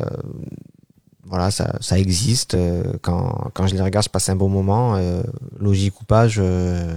voilà, ça, existe. Euh, quand, je les regarde, je passe un bon moment. Euh, logique ou pas, je,